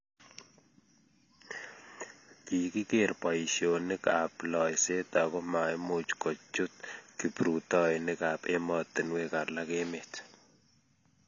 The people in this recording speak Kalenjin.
kikiker boisionik ab loiset aku maimuch kochut kiprutoinikab emotinwek alak emet